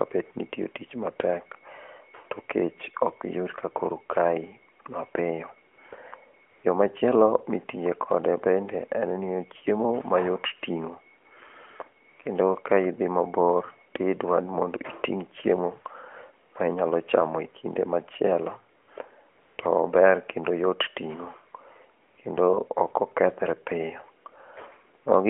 bed ni itiyo tich matek to kech ok iyud ka koro kayi mapiyo. Yo machielo mitiye kode bende en ni ochiemo mayot ting'o, kendo ka idhi mabor to idwa ni mondo iting' chiemo ma inyalo chamo e kinde machielo, to ober kendo oyot ting'o, kendo ok okethre piyo. Mogik